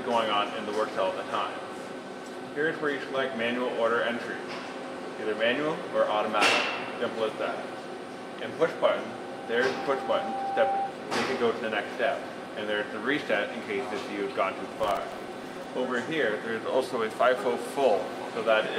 going on in the work cell at the time. Here is where you select manual order entry, either manual or automatic, simple as that. And push button, there's the push button to step it, make it go to the next step. And there's the reset in case if you've gone too far. Over here, there's also a FIFO full, so that